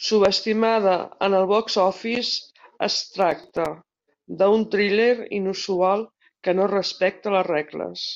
Subestimada en el box-office, es tracta d'un thriller inusual que no respecta les regles.